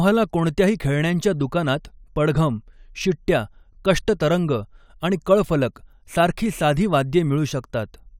तुम्हाला कोणत्याही खेळण्यांच्या दुकानात पडघम, शिट्या, कष्टतरंग आणि कळफलक सारखी साधी वाद्ये मिळू शकतात.